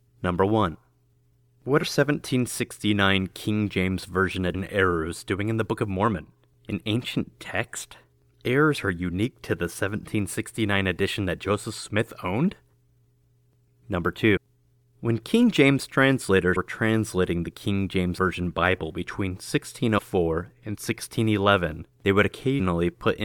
Number 1. What 1769 King James Version edition errors doing in the Book of Mormon? An ancient text? Errors are unique to the 1769 edition that Joseph Smith owned? Number 2. When King James translators were translating the King James Version Bible between 1604 and 1611, they would occasionally put